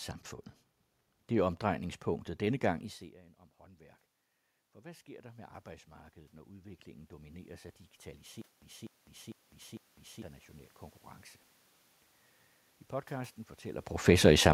velfærdssamfundet? Det er omdrejningspunktet denne gang i serien om håndværk. For hvad sker der med arbejdsmarkedet, når udviklingen domineres af digitalisering international konkurrence? I podcasten fortæller professor i